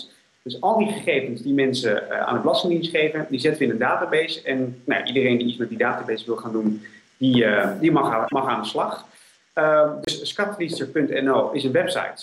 Dus al die gegevens die mensen aan de Belastingdienst geven, die zetten we in een database. En nou, iedereen die iets met die database wil gaan doen, die, die mag, mag aan de slag. Ehm, dus skatreacher.no is een website